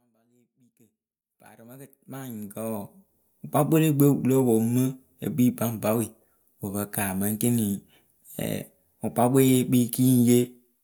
baŋba lekpikǝ paa rɨ mɨ kɨta manyɩŋkǝ wɔɔ, wɨkpakpɨwe le gbɨwe wɨ lóo pomɨmɨ ekpii baŋba we bɨ pɨ kaamɨ ekiniŋ wɨkpakpǝwe yeekpii kiyɨŋ yee